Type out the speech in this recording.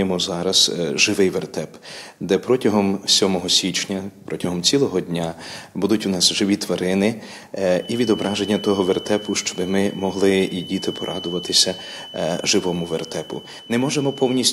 зараз е, живий вертеп, де протягом 7 січня, протягом цілого дня, будуть у нас живі тварини е, і відображення того вертепу, щоб ми могли і діти порадуватися е, живому вертепу. Не можемо повністю